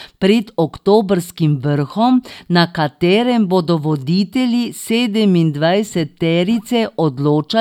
pred oktobrskim vrhom, na katerem bodo voditelji sedemindvajseterice odločali,